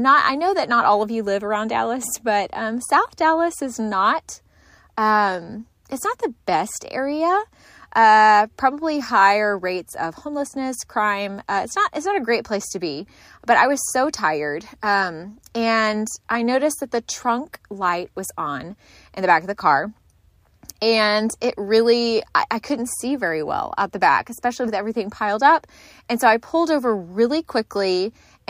not, I know that not all of you live around Dallas, but um, South Dallas is not um, it's not the best area. Uh, probably higher rates of homelessness, crime. Uh, it's not it's not a great place to be, but I was so tired, um, and I noticed that the trunk light was on in the back of the car, and it really I, I couldn't see very well out the back, especially with everything piled up, and so I pulled over really quickly